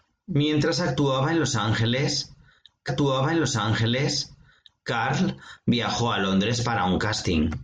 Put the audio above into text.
Mientras actuaba en Los Angeles, Carl viajó a Londres para un casting.